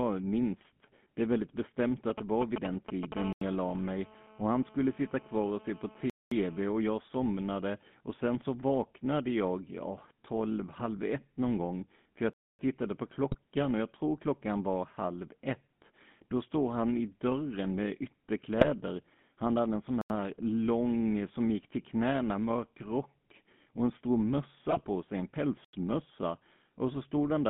jag minst. Det är väldigt bestämt att det var vid den tiden jag la mig och han skulle sitta kvar och se på TV och jag somnade och sen så vaknade jag, ja, tolv, halv ett någon gång. För jag tittade på klockan och jag tror klockan var halv ett. Då står han i dörren med ytterkläder. Han hade en sån här lång, som gick till knäna, mörk rock och en stor mössa på sig, en pälsmössa. Och så stod han där